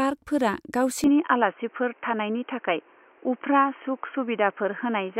पार्कफोरा गावसिनि आलासिफोर थानायनि थाखाय उफ्रा सुख सुबिदाफोर होनाय